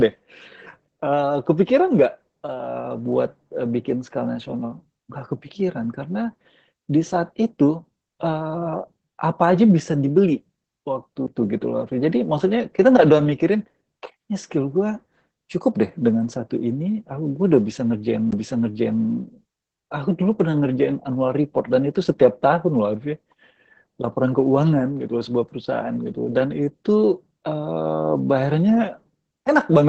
deh Eh kepikiran nggak eh, buat eh, bikin skala nasional nggak kepikiran karena di saat itu eh, apa aja bisa dibeli waktu itu gitu loh Harvey jadi maksudnya kita nggak udah mikirin kayaknya skill gue cukup deh dengan satu ini aku gue udah bisa ngerjain aku dulu pernah ngerjain annual report dan itu setiap tahun loh Harvey laporan keuangan gitu loh, sebuah perusahaan gitu dan itu eh, bayarnya enak banget